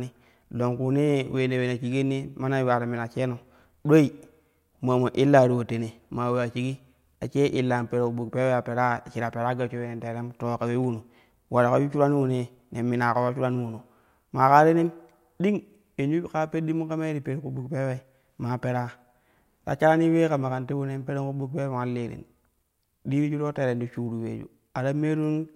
lou gkuunee ulee ne ulena shigi yenni man yuwa ti mina sheeno dukei maa mo illa ti po tene maa uleya shigi a sai illa in per ku buk peewe ya peraa shi ta pera gashsho uleen teerem to a iue ulono, ulano ke yu shuranni ulorei ne mimako po shirani ulono maa ƙaa te nem ding yanʒi ƙaa ƙoddi mu kama ye ti per ku buk peewei, maa pera ta sharanni ulee kama kan te iuono ula pereu ku buk peewe ula liriu, diiriju ti po tere ti shuru uleju. A ta merun